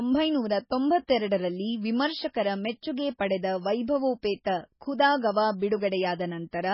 ೧೯೯೨ ರಲ್ಲಿ ವಿಮರ್ಶಕರ ಮೆಚ್ಚುಗೆ ಪಡೆದ ವೈಭವೋಪೇತ 'ಖುದಾ ಗವಾ' ಬಿಡುಗಡೆಯಾದ ನಂತರ,